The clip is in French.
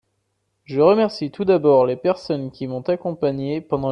Je remercie tout d’abord les personnes qui m’ont accompagnée pendant la